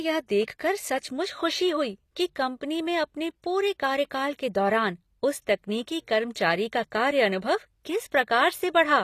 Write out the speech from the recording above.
यह देखकर सचमुच खुशी हुई कि कंपनी में अपने पूरे कार्यकाल के दौरान उस तकनीकी कर्मचारी का कार्य अनुभव किस प्रकार से बढ़ा।